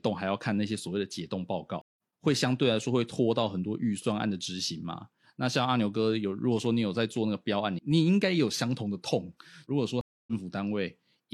冻，还要看那些所谓的解冻报告。会相对来说会拖到很多预算案的执行嘛？那像阿牛哥有，如果说你有在做那个标案，你你应该也有相同的痛。如果说府单位